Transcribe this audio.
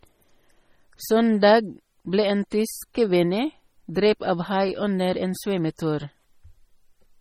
Søndag ble en tysk kvinne drept av hai under en svømmetur.